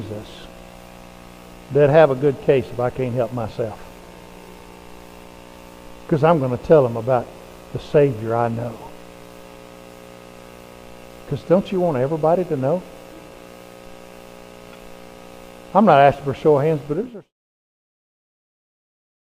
Jesus, they'd have a good case if I can't help myself. Because I'm going to tell them about the Savior I know. Because don't you want everybody to know? I'm not asking for show of hands, but is there somebody you know that you wish